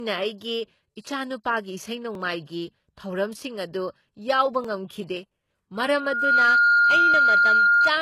ꯑꯩꯒꯤ ꯏꯆꯥꯅꯨꯄꯥꯒꯤ ꯏꯁꯩ ꯅꯣꯡꯃꯥꯏꯒꯤ ꯊꯧꯔꯝꯁꯤꯡ ꯑꯗꯨ ꯌꯥꯎꯕ ꯉꯝꯈꯤꯗꯦ, ꯃꯔꯝ ꯑꯗꯨꯅ ꯑꯩꯅ ꯃꯇꯝꯆꯥꯅ